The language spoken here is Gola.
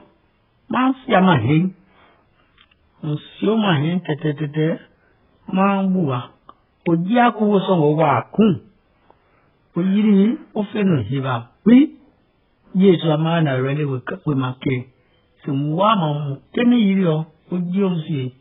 mauŋ sìȧ maŋ hɛiŋ, mùŋ sìèuŋ maŋ hɛiŋ tɛ̀ɛ̀tɛ̀ɛ̀ mauŋ ɓùwà, wò jeeȧ kuii wèè sɔ̀ngɔ̀ wȧȧ guùŋ, wo yilì wii wo fè nɔŋ hèwȧ gbiŋ, jèèsùȧ maŋ wa nȧwèè ready wèè maŋ kɛɛ̀, sèèùm woȧ mȧȧŋ mùŋ kɛɛnɛ̀ŋ yiliɔ̀ wo jeèum sìwè